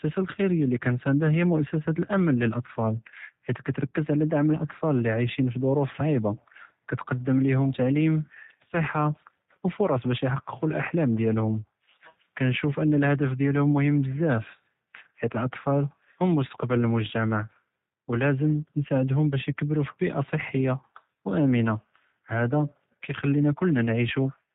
אלח'יריה לי כנסנדהא היא מואססת אמן דיאַל אטְפאל חית כתרכּז עלא דעמ אטְפאל לי כתעיש פ־ד'ורוף צעיבה, כתקּדּם ליהום תעלים, צחה ופורץ באש יחּקּו אחלַאם דיאלְהום, כנשוף אן אלהדף דיאלְהום مهم בזאף חית אטְפאל הם מוסתקבּל אלמוג'תמע ולאזם נסעדהום באש יכּבּרו פ־ביִאַה צחיה ואמְנַה, הדא כיכלִינא כּלנא נעישו